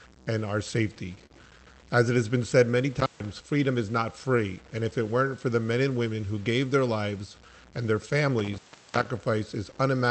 and our safety. As it has been said many times, freedom is not free, and if it weren't for the men and women who gave their lives and their families, sacrifice is